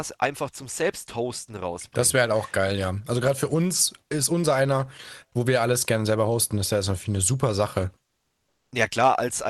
einfach zum Selbsthosten rausbringen. Das wäre halt auch geil, ja. Also gerade für uns ist unser einer, wo wir alles gerne selber hosten, das ist ja natürlich eine super Sache. Ja klar, als